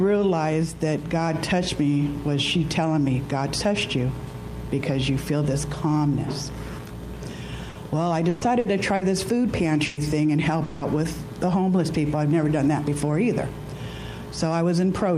realized that God touched me was she telling me, God touched you because you feel this calmness. Well, I decided to try this food pantry thing and help out with the homeless people. I've never done that before either. So I was in